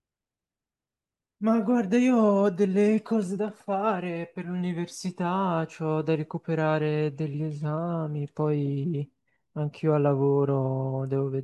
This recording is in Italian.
Ma guarda, io ho delle cose da fare per l'università, ho da recuperare degli esami, poi anch'io al lavoro devo